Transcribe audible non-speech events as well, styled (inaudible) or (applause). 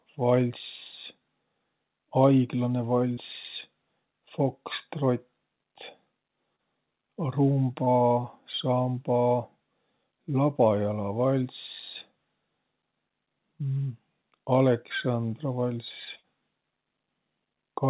valss, aiglanõ valss, fokstrott, rumba, samba, labajala valss, (hesitation) aleksandra valss,